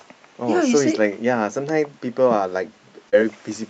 oh so is like ya sometime people are like very